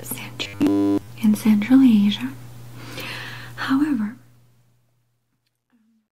century in Central Asia. However, um,